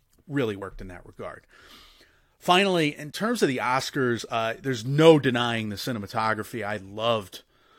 really worked in that regard. Finally, in terms of the Oscars, uh, there's no denying the cinematography. I loved